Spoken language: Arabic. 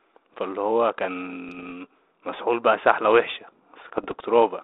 فاللي هو كان مسحول بقى سحلة وحشة بس كانت دكتوراه بقى